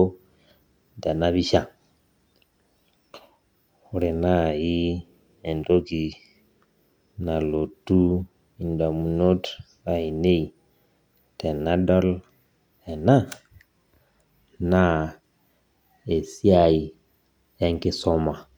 tenapisha. Ore nai entoki nalotu indamunot ainei tenadol ena, naa esiai enkisuma.